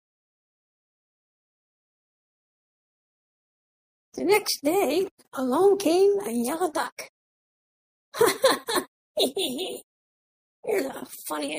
The next day, along came a yellow duck. You're the funniest